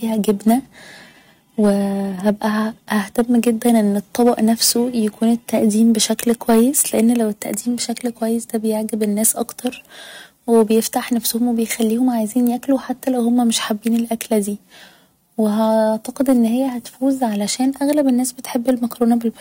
فيها جبنة هبقى ههتم جدا ان الطبق نفسه يكون التقديم بشكل كويس لان لو التقديم بشكل كويس ده بيعجب الناس اكتر و بيفتح نفسهم و بيخليهم عايزين ياكلوا حتى لو هما مش حابين الأكلة دي و اعتقد ان هي هتفوز علشان اغلب الناس بتحب المكرونة